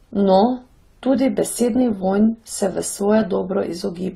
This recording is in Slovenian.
No, tudi besednih vojn se v svoje dobro izogibam.